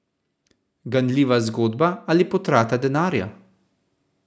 Ganljiva zgodba ali potrata denarja?